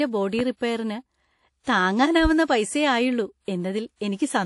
body റിപ്പയറിനു താങ്ങാനാവുന്ന പൈസയെ ആയുള്ളൂ എന്നതിൽ എനിക്ക്